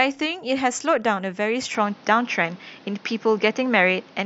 I think it has slowed down the very strong downtrend in the people getting married and